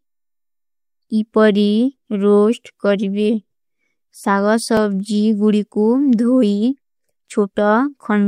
ଇପରୀ ରୋସ୍ଟ କରଵେ। ସାଗା ସବଜୀ ଗୁରୀ କୂ ଧୋଈ ଛୋଟା